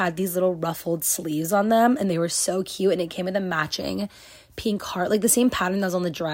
had these little ruffled sleeves on them and they were so cute and it came with a matching pink heart, like the same pattern that was on the dress,